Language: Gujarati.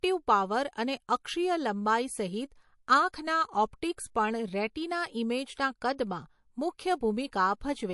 પાવર અને અક્ષીય લંબાઈ સહિત આંખના ઓપ્ટિક્સ પણ રેટિના ઇમેજના કદમાં મુખ્ય ભૂમિકા ભજવે